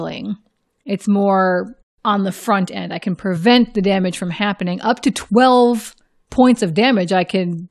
healing, it's more on the front end. I can prevent the damage from happening up to 12 points of damage I can